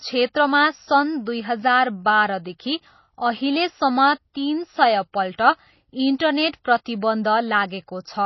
क्षेत्रमा सन् दुई हजार बाह्रदेखि अहिलेसम्म तिन सयपल्ट इन्टरनेट प्रतिबन्ध लागेको छ।